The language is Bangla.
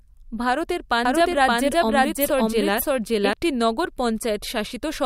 ভারতের পঞ্জাব রাজ্যের অমৃতসর জেলার একটি নগর পঞ্চায়েত শাসিত